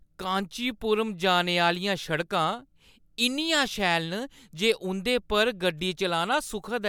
कांचीपुरम जाने आह्‌लियां सड़कां इन्नियां शैल न जे उंʼदे पर गड्डी चलाना सुखद